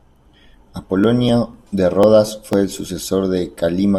Apolonio de Rodas fue el sucesor de Calímaco